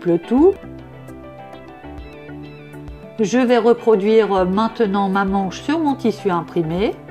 le tout Je vais reproduire euh, maintenant ma manche sur mon tissu imprimé.